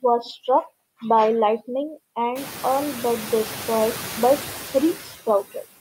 was struck by lightning and all but destroyed but re-sprouted.